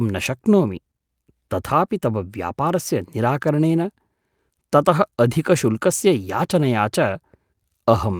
न शक्नोमि, तथापि तव व्यापारस्य निराकरणेन, ततः अधिकशुल्कस्य याचनया च अहं